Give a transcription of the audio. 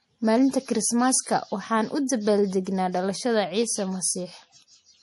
Maalinta Kirismaska, waxaan u dabaaldegnaa dhalashada Ciise Masiix.